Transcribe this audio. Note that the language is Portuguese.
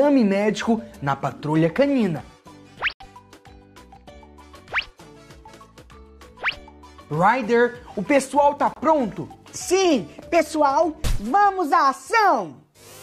médico na patrulha canina. Ryder, o pessoal tá pronto? Sim, pessoal, vamos à ação!